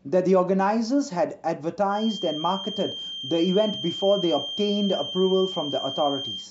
that the organisers had advertised and marketed the event before they obtained approval from the authorities